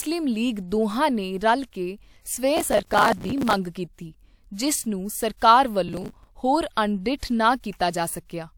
ਮੁਸਲਿਮ ਲੀਗ ਦੋਹਾਂ ਨੇ ਰਲ ਕੇ ਸਵੈ ਸਰਕਾਰ ਦੀ ਮੰਗ ਕੀਤੀ ਜਿਸ ਨੂੰ ਸਰਕਾਰ ਵਲੋਂ ਹੋਰ ਅਣਡਿੱਠ ਨਾ ਕੀਤਾ ਜਾ ਸਕਿਆ।